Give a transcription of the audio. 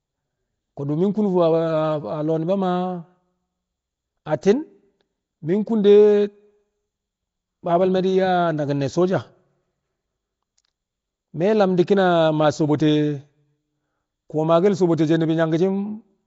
ko̱du̱ mi̱ kun fu a- a lo̱o̱ nu̱ba Maa atti̱n mi̱ kun de̱ Babal me̱ di̱ yaa naki̱n ne̱ Soja me̱ lam dikkin a maa sobote ko̱ maake̱l sobote she̱ ni̱bi̱ nyanki̱ shi̱